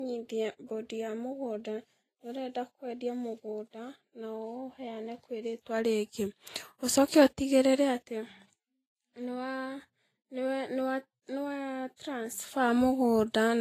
ũmenyithie board ya mũgũnda nĩũrenda kwendia mũgũnda na ũũheane kwĩ rĩtwa rĩngĩ, ũcoke ũtigĩrĩre atĩ nĩ wa transfer mũgũnda